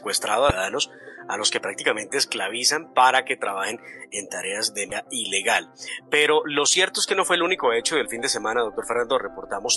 secuestrado a ciudadanos, a los que prácticamente esclavizan para que trabajen en tareas de minería ilegal. Pero lo cierto es que no fue el único hecho del fin de semana, doctor Fernando. Reportamos